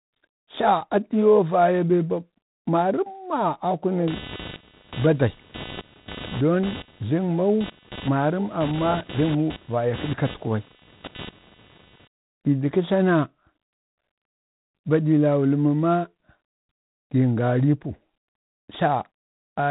tla atiyoo vaya maramma akunək badai don tləgmau maram amma tlagmau vayak kəɗkatku ɓai, gi əndi kə tla na badai laulu mama tla a